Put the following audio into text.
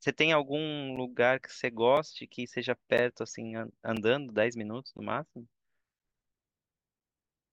Você tem algum lugar que você goste que seja perto, assim, an- andando, dez minutos no máximo?